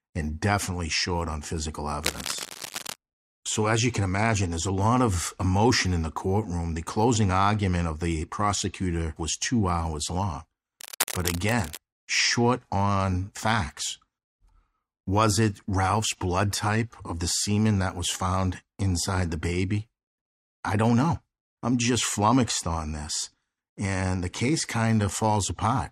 and definitely short on physical evidence. So, as you can imagine, there's a lot of emotion in the courtroom. The closing argument of the prosecutor was two hours long. But again, short on facts, was it Ralph's blood type of the semen that was found inside the baby? I don't know. I'm just flummoxed on this. And the case kind of falls apart.